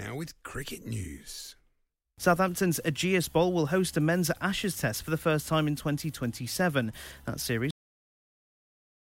now with cricket news. Southampton's Ageas Bowl will host a men's Ashes test for the first time in 2027. That series